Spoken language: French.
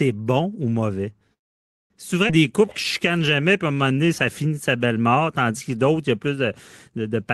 bon ou mauvais? C'est vrai a des couples qui chicanent jamais, puis à un moment donné, ça finit sa belle mort, tandis que d'autres, il y a plus de,